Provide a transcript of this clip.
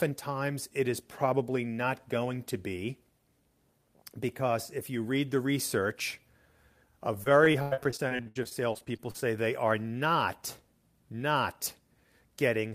oftentimes it is probably not going to be because if you read the research, a very high percentage of salespeople say they are not, not getting